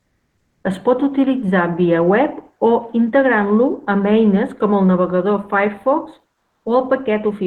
Es pot utilitzar via web o integrant-lo amb eines com el navegador Firefox o el paquet